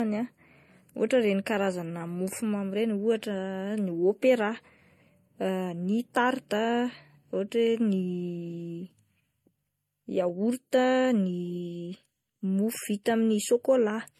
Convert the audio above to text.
ah, ohatra ireny karazana mofo mamy ireny ohatra ny ôperà, ny tarta ohatra hoe ny yaorta, ny mofo vita amin'ny sôkôla,